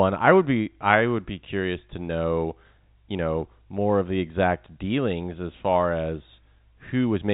one. I would be I would be curious to know, you know, more of the exact dealings as far as who was